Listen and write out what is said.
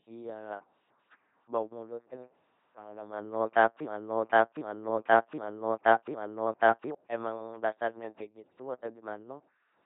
gigi ya, bauk mulut kan kemano-mano, tapi tapi emang dasar nyo kek gitu atau kek mano,